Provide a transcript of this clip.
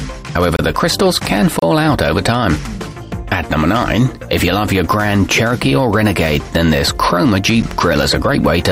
However, the crystals can fall out over time. At number 9, if you love your Grand Cherokee or Renegade, then this Chroma Jeep Grill is a great way